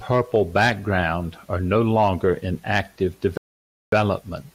purple background are no longer in active development.